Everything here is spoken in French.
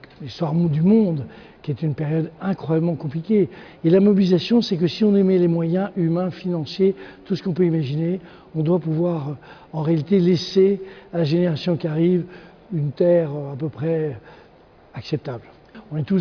l'histoire du monde qui est une période incroyablement compliquée. Et la mobilisation, c'est que si on émet les moyens humains, financiers, tout ce qu'on peut imaginer, on doit pouvoir euh, en réalité laisser à la génération qui arrive une terre à peu près acceptable. On est tous